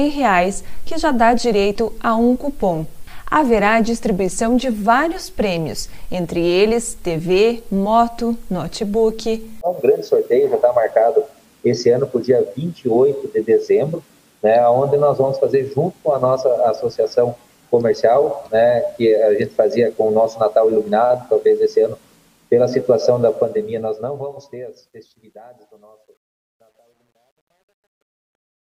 reais, que já dá direito a um cupom haverá a distribuição de vários prêmios, entre eles TV, moto, notebook. É um grande sorteio já está marcado esse ano para o dia 28 de dezembro, né, onde nós vamos fazer junto com a nossa associação comercial, né, que a gente fazia com o nosso Natal Iluminado, talvez esse ano, pela situação da pandemia, nós não vamos ter as festividades do nosso Natal Iluminado, mas a campanha Bom